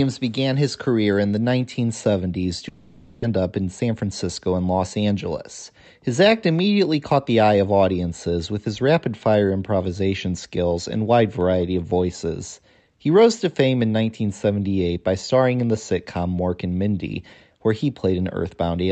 began his career in the 1970s doing stand up in San Francisco and Los Angeles. His act immediately caught the eye of audiences with his rapid fire improvisation skills and wide variety of voices. He rose to fame in 1978 by starring in the sitcom Mork and Mindy, where he played an earthbound